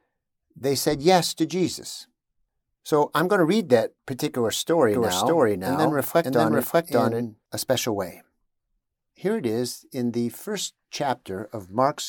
They said yes to Jesus. So I'm going to read that particular story now and then reflect on it in a special way. Here it is in the first chapter of Mark's